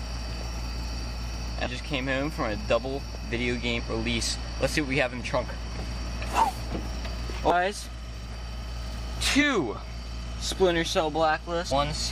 and just came home from a double video game release. Let's see what we have in the trunk. Oh guys. Two Splinter Cell Blacklist one